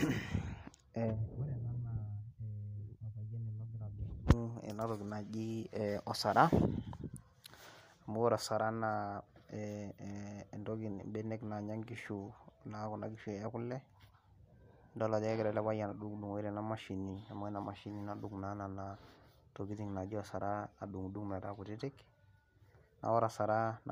Ee ore ena naa olpayian ele ogira aadotu ena toki naji osara. amu ore osara naa, entoki, ibenek naanyae nkishu naa Kuna kishu ekule, idol ajo kegira ele payian adungdungoki tena mashini, amu ena mashini nadung naa Nena, tokitin naaji osara, adungidung' metaa kutitik. naa ore osara